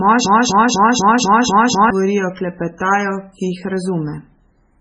govorijo, klepetajo, ki jih razume.